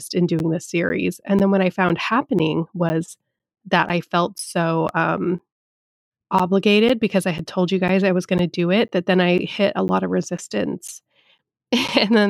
in doing this series. And then what I found happening was that I felt so um, obligated because I had told you guys I was going to do it that then I hit a lot of resistance And then